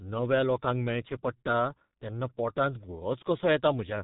नव्या लोकांक मेळचें पडटा तेन्ना पोटांत गुळोच कसो येता म्हज्या.